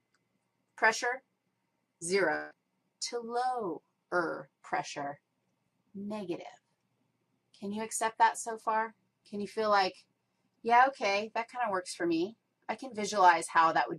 pressure, zero, to lower pressure, negative. Can you accept that so far? Can you feel like, yeah, okay, that kind of works for me. I can visualize how that would